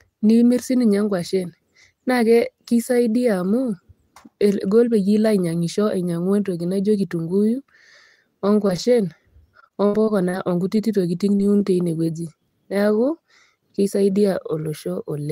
nimir siininye inkwashen. Naake keisaidia amu egol peyie ilo ainyang'isho ainyang'u entoki naijo kitunguyu o nkwashen o impoka naa o nkutiti tokitin niun teine wueji, neaku keisaidia olosho oleng'.